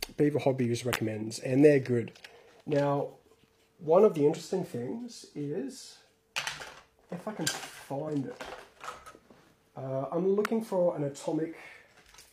Beaver Hobbies recommends, and they're good. Now, one of the interesting things is, if I can find it, uh, I'm looking for an atomic,